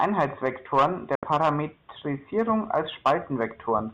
Einheitsvektoren der Parametrisierung als Spaltenvektoren